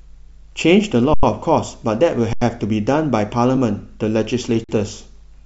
change the law of course but that will have to be done by Parliament the legislators